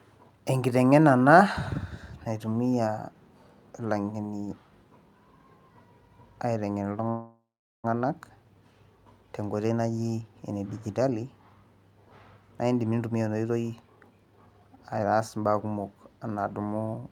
enkitengena ena naitumia ilangeni aitengen iltunganak te nkoitoi naji ene digitali, naa idim nintumia ena oitoi aitaas imbaa kumok, anaa adumu